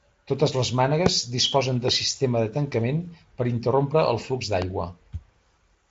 Totes les mànegues disposen de sistema de tancament per interrompre el flux d'aigua.